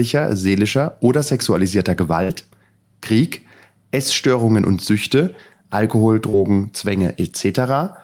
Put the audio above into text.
seelischer oder sexualisierter Gewalt, Krieg, Essstörungen und Süchte, Alkohol, Drogen, Zwänge etc.,